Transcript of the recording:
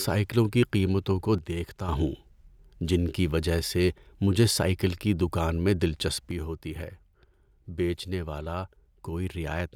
سائیکلوں کی قیمتوں کو دیکھتا ہوں، جن کی وجہ سے مجھے سائیکل کی دکان میں دلچسپی ہوتی ہے۔ بیچنے والا کوئی رعایت